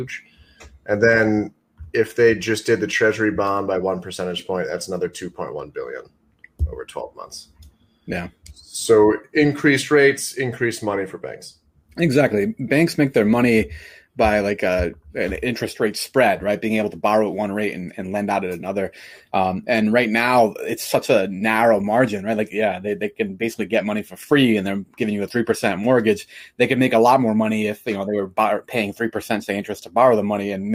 huge. And then if they just did the Treasury bond by one percentage point, that's another 2.1 billion over 12 months. Yeah. So increased rates, increased money for banks. Exactly. Banks make their money by like a, uh, an interest rate spread, right? Being able to borrow at one rate and, and lend out at another. Um, and right now, it's such a narrow margin, right? Like, yeah, they, they can basically get money for free and they're giving you a 3% mortgage. They could make a lot more money if, you know, they were bar- paying 3% say interest to borrow the money and